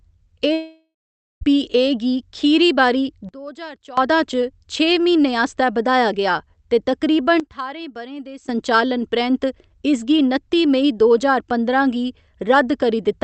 AFSPA. गी अखीरी बारी दो ज्हार चौदां च छे म्हीनें आस्तै बधाया गेआ ते तकरीबन ठाह्‌रें ब'रें दे संचालन परैंत्त इसगी नत्ती मई दो ज्हार पंदरां गी रद्द करी दित्ता